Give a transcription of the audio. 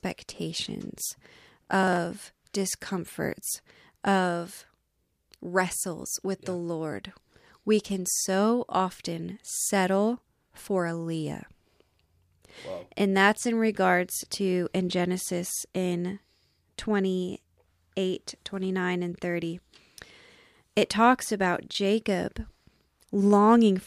expectations, of discomforts, of wrestles with yeah. the Lord. We can so often settle for a Leah. And that's in regards to in Genesis in 28, 29, and 30. It talks about Jacob longing